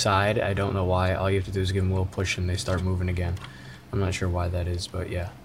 side. I don't know why. All you have to do is give them a little push and they start moving again. I'm not sure why that is, but yeah.